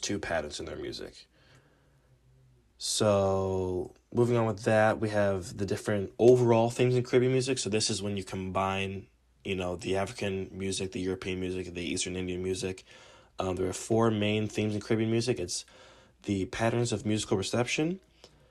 2 patterns in their music. So, moving on with that, we have the different overall themes in Caribbean music. So, this is when you combine, you know, the African music, the European music, the Eastern Indian music. Um, there are four main themes in Caribbean music it's the patterns of musical reception.